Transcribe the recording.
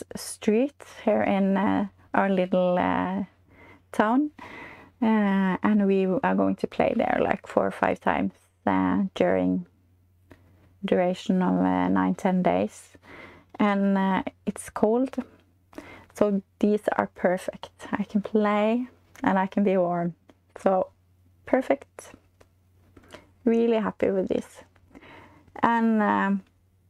street here in uh, our little town, and we are going to play there like four or five times during duration of uh, nine ten days, and uh, it's cold. So these are perfect. I can play and I can be warm. So perfect. Really happy with this. And um,